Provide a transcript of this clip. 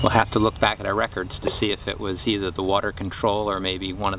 We'll have to look back at our records to see if it was either the water control or maybe one of